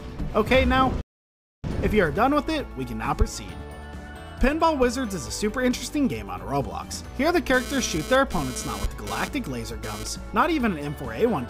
Okay, now, if you are done with it, we can now proceed. Pinball Wizards is a super interesting game on Roblox. Here the characters shoot their opponents not with galactic laser guns, not even an M4A1